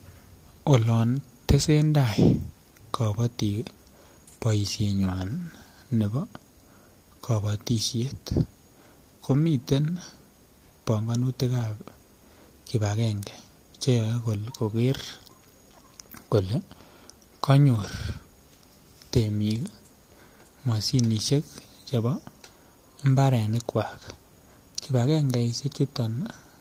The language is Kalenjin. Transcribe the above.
Olon tesen tai kabotik boishenyui nebo kabatishet komiten bongonutikab kibagenge cheyoe kole koker kole kanyor temik mashinishek chebo mbarenikwak kibakengeishe chuto